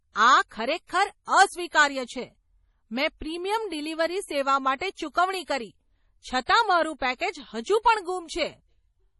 આ ખરેખર અસ્વીકાર્ય છે! મેં પ્રીમિયમ ડિલિવરી સેવા માટે ચૂકવણી કરી, છતાં મારું પેકેજ હજુ પણ ગુમ છે!